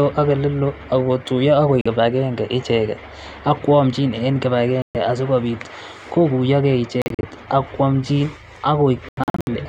loo ak ole loo ak kotuyo ak koik kipakenge icheket ak kwomchi en kipakenge asikopit kokuyogee icheket ak kwomchin akoik family